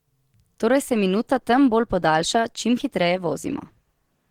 Torej se minuta tem bolj podaljša, čim hitreje vozimo.